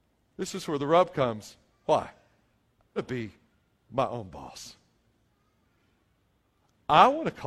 This is where the rub comes. Why? to be my own boss. I want to call